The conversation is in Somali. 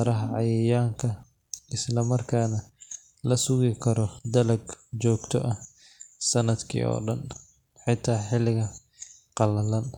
cayayaanka, isla markaana la sugi karo dalag joogto ah sanadka oo dhan, xitaa xilliyada qalalan.